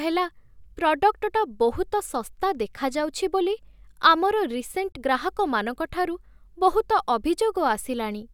ହେଲା ପ୍ରଡ଼କ୍ଟଟା ବହୁତ ଶସ୍ତା ଦେଖାଯାଉଚି ବୋଲି ଆମର ରିସେଣ୍ଟ୍ ଗ୍ରାହକମାନଙ୍କ ଠାରୁ ବହୁତ ଅଭିଯୋଗ ଆସିଲାଣି